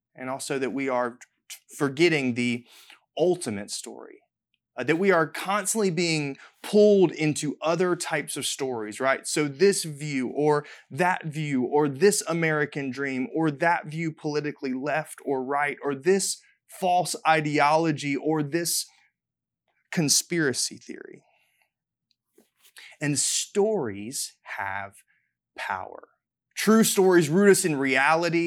And also that we are forgetting the ultimate story. Uh, that we are constantly being pulled into other types of stories, right? So, this view or that view or this American dream or that view politically left or right or this false ideology or this conspiracy theory. And stories have power. True stories root us in reality,